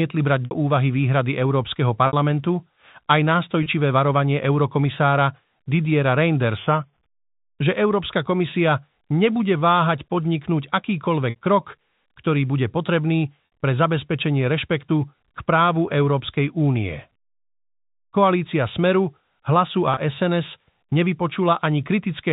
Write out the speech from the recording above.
brať do úvahy výhrady Európskeho parlamentu aj nástojčivé varovanie eurokomisára Didiera Reindersa, že Európska komisia nebude váhať podniknúť akýkoľvek krok, ktorý bude potrebný pre zabezpečenie rešpektu k právu Európskej únie. Koalícia Smeru, Hlasu a SNS nevypočula ani kritické